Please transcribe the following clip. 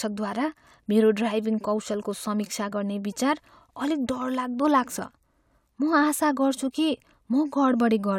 प्रशिक्षकद्वारा मेरो ड्राइभिङ कौशलको समीक्षा गर्ने विचार अलिक डरलाग्दो लाग्छ। म आशा गर्छु कि म गडबडी